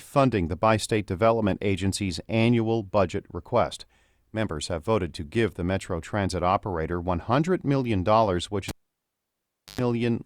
funding the Bi State Development Agency's annual budget request. Members have voted to give the Metro Transit operator $100 million, which million